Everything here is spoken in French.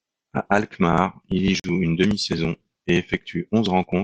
À Alkmaar, il y joue une demi-saison et effectue onze rencontres